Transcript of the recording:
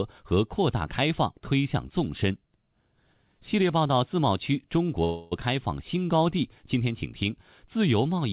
和扩大开放推向纵深。系列报道《自贸区：中国开放新高地》。今天，请听《自由贸易